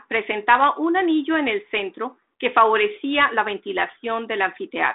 presentaba un anillo en el centro que favorecía la ventilación del anfiteatro.